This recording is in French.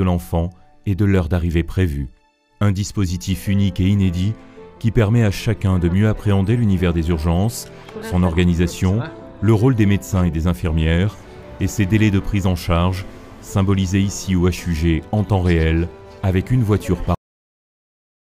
l'enfant et de l'heure d'arrivée prévue. Un dispositif unique et inédit qui permet à chacun de mieux appréhender l'univers des urgences, son organisation, le rôle des médecins et des infirmières, et ses délais de prise en charge, symbolisés ici au HUG en temps réel, avec une voiture par